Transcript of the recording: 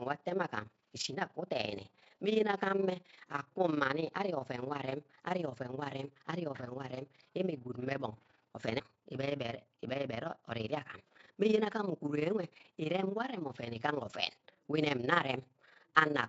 ouen iteme agam ishineh aku dener, meh yen agameh aku mma nni aru ouen wor areme, aru ouen wor areme, aru ouen wor areme. Ameh goid meh bung, ouen ibere-ibere oh oriri afam, meh yene agam uguru enwe nirem wor areme ouen igaha ouen wenem nna areme anor